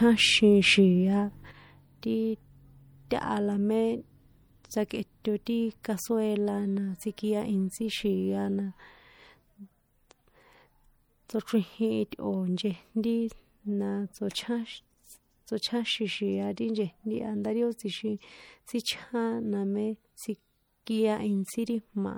tsochjáxin xi̱a ti, táha la mé tsjakꞌeto ti casuela na tsikia intsí xi̱a na, tsochrijin itꞌo̱ nchejntí na tsochjánx tsochjáxin xi̱a ti nchejntí a ndá ri ó tsjixin tsíchján namé tsikia intsí ri jma̱